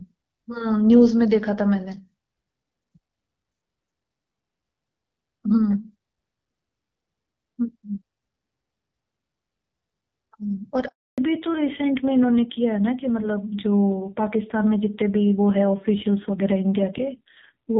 हम्म news में देखा था मैंने हम्म हम्म, हम्म। और भी तो रिसेंट में इन्होंने किया है ना कि मतलब जो पाकिस्तान में जितने भी वो है ऑफिशियल्स वगैरह इंडिया के वो